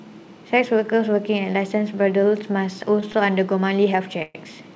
sex workers working at licensed brothels must also undergo monthly health checks